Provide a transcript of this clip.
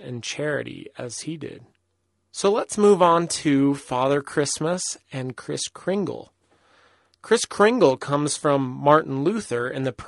and charity as he did. So let's move on to Father Christmas and Kris Kringle. Kris Kringle comes from Martin Luther and the